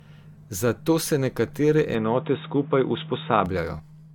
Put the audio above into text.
Zato se nekatere enote skupaj usposabljajo.